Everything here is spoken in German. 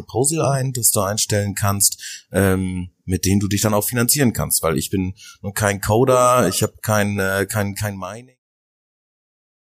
Proposal ein, das du einstellen kannst, ähm, mit dem du dich dann auch finanzieren kannst, weil ich bin nun kein Coder, ich habe kein, äh, kein, kein Mining. Äh, äh,